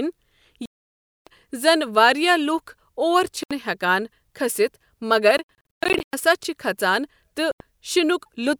زن واریاہ لُکھ اور چھنہٕ ہٮ۪کان کٔھسِتھ مگر أڑۍ ہسا چھ کھژان تہٕ شِنُک لُطف